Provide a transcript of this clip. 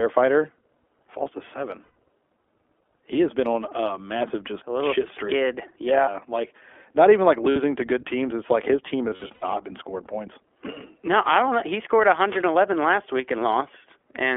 Bear Fighter falls to seven. He has been on a massive just a little shit streak. skid. Yeah. yeah, like not even like losing to good teams. It's like his team has just not been scored points. no, I don't know. He scored 111 last week and lost, and